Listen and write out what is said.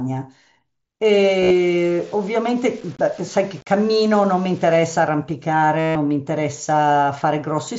E ovviamente, beh, sai che cammino, non mi interessa arrampicare, non mi interessa fare grossi